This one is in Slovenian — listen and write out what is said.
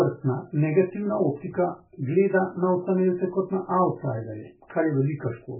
Tovrstna negativna optika gleda na osamelce kot na avtsajderje, kar je velika škoda.